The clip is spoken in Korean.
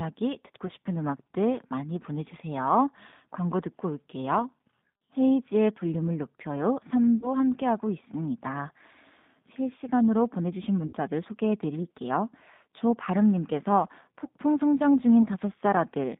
이야기, 듣고 싶은 음악들 많이 보내주세요. 광고 듣고 올게요. 헤이지의 볼륨을 높여요. 3부 함께하고 있습니다. 실시간으로 보내주신 문자들 소개해 드릴게요. 조바름님께서 폭풍 성장 중인 다섯 살 아들